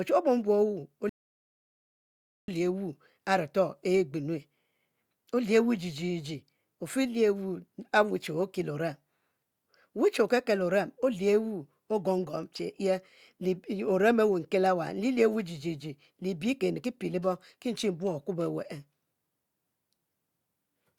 oshe obuong wu olie wu areto ogberue, olie wu jijiji ofi lie wu a're okil orem wu che okekel orem, olie wu oguom guom che, orem awa nkile awa libi ke nriki pie libong nchi buong okubo awe e’